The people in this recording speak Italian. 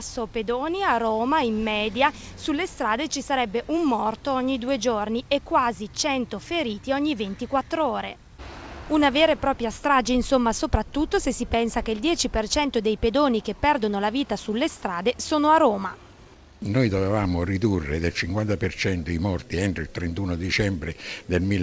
Asso Pedoni, a Roma, in media, sulle strade ci sarebbe un morto ogni due giorni e quasi 100 feriti ogni 24 ore. Una vera e propria strage, insomma, soprattutto se si pensa che il 10% dei pedoni che perdono la vita sulle strade sono a Roma. Noi dovevamo ridurre del 50% i morti entro il 31 dicembre del,